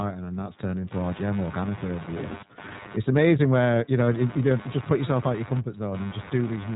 And then that's turned into RGM organically over the years. It's amazing where, you know, you, you just put yourself out your comfort zone and just do these new